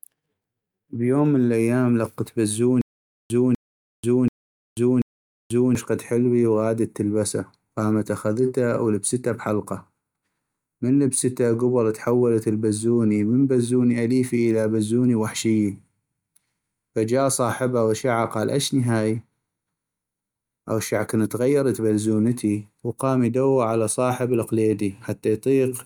بيوم من الايام لقت بزوني اشقد حلوي وغادت تلبسه ، قامت أخذته ولبسته بحلقا ، من لبسته كبل تحولت البزوني من بزوني اليفي إلى بزوني وحشيي ، ف جا صاحبه غشعا قال اشني هاي اغشع كن تغيرت بزونتي ، وقام يدوغ على صاحب القليدي حتى يطيق